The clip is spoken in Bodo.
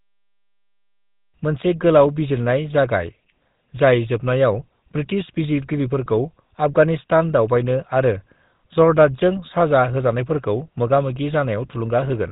"सिम्पसननि रिप'र्टआ मोनसे गोलाव बिजिरनाय जागाय, जाय जोबनायाव ब्रिटिश बिजिरगिरिफोरखौ आफगानिस्तान दावबायनो आरो जरदादजों साजा होजानायफोरजों मोगामोगि जानायाव थुलुंगा होगोन।"